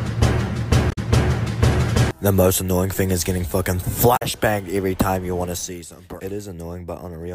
The most annoying thing is getting fucking flashbanged every time you want to see them. It is annoying, but on a real